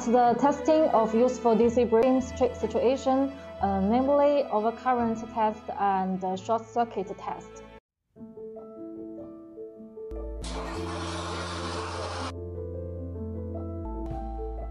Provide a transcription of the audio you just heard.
the testing of USFULL DC breaker extreme situation, uh, namely overcurrent test and uh, short circuit test.